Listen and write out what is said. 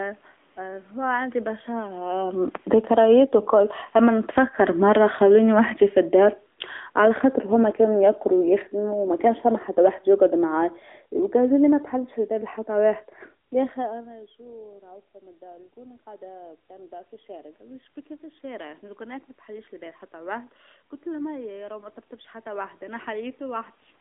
هو عندي برشا ذكريات وكل اما نتفكر مرة خلوني وحدي في الدار على خاطر هوما كانوا يقرو ويخدمو وما كانش فما حتى حد واحد يقعد معاى، وقالولى متحليش الباب لحتى واحد، يا اخي انا شو روحوا من الدار نكون قاعدا تندا في الشارع قالولى شو بكا في الشارع مش قولنالك متحليش الباب لحتى واحد قولتلهم ماهى روعوا مطبطبش حتى واحد انا حيتو وحتشى.